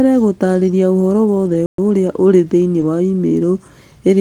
gũtaarĩria ũhoro wothe ũrĩa ũrĩ thĩinĩ wa e-mail ĩrĩa